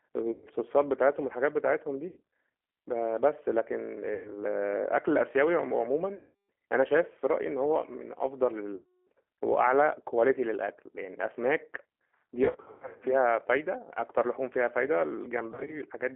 الصوصات بتاعتهم والحاجات بتاعتهم دي ب- بس لكن الاكل الاسيوي عم- عموما انا شايف في رايي ان هو من افضل ال- واعلى كواليتي للاكل يعني الاسماك دي اكتر حاجه مم. فيها فايده اكتر لحوم فيها فايده الجمبري الحاجات دي